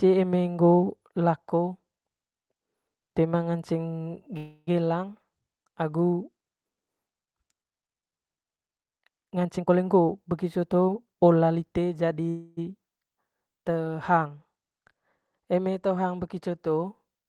eme ngoo lako toe ma ngance gelang agu ngaceng kole ngoo bekicot hoo ola lite jadi te hang eme te hang bekicot ho